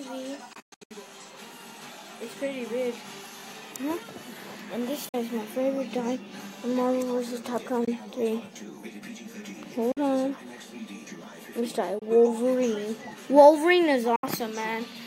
TV. It's pretty big. Huh? And this is my favorite guy from Marvel vs. Capcom 3. Hold on. This guy, Wolverine. Wolverine is awesome, man.